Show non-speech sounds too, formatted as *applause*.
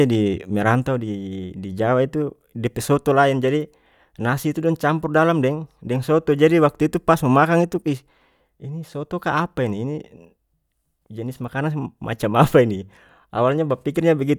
di merantau di-di jawa itu dia pe soto laen jadi nasi itu dong campur dalam deng-deng soto jadi waktu itu pas mo makang itu ihh ini soto ka apa ini ini *hesitation* jenis makanang *hesitation* macam apa ini awalnya bapikirnya begitu